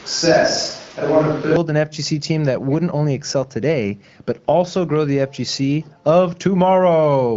success. I'd want to build an FGC team that wouldn't only excel today, but also grow the FGC of tomorrow.